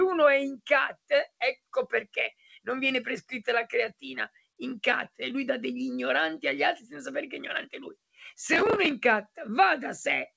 uno è in cat, ecco perché non viene prescritta la creatina in cat e lui dà degli ignoranti agli altri senza sapere che è ignorante lui. Se uno è in cat, va da sé